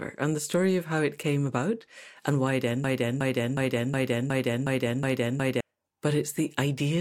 and the story of how it came about and why it ended But it's the ideas